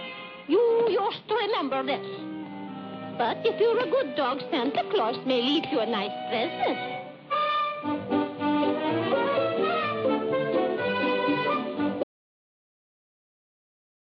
you used to remember this. But if you're a good dog, Santa Claus may leave you a nice present.